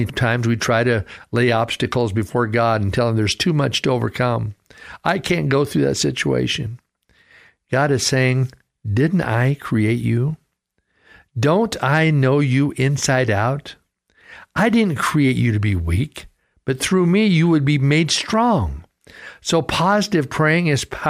times we try to lay obstacles before God and tell Him there's too much to overcome. I can't go through that situation. God is saying, Didn't I create you? Don't I know you inside out? I didn't create you to be weak, but through me you would be made strong. So positive praying is